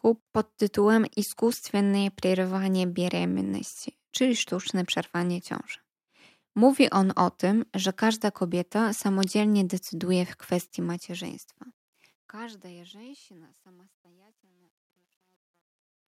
pod tytułem Iskustwienne przerywanie беременności, czyli sztuczne przerwanie ciąży. Mówi on o tym, że każda kobieta samodzielnie decyduje w kwestii macierzyństwa. Każda женщина самостоятельно решает вопрос o